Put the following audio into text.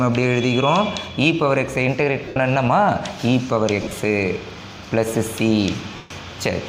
அப்படியே எழுதிக்கிறோம் இ பவர் எக்ஸை இன்டகிரேட் பண்ண என்னம்மா இ பவர் எக்ஸு ப்ளஸ் சி சரி